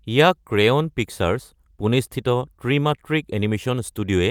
ইয়াক ক্ৰেয়ন পিকচাৰ্ছে (পুনেস্থিত ত্ৰিমাত্ৰিক এনিমেচন ষ্টুডিঅ')